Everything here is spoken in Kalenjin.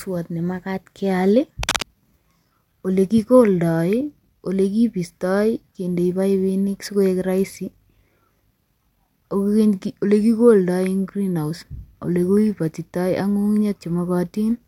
keswot nemakat keal olee kikoldoi, olekibistoi, kindoi papishek sikoik roisi kokeny olekikoldoi en green house, olekibotitoi ak ng'ung'unyek chemokotin